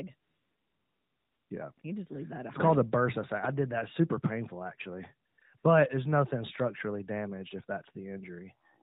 Yeah. You just leave that. It's called a bursa sac. I did that. Super painful actually, but there's nothing structurally damaged if that's the injury.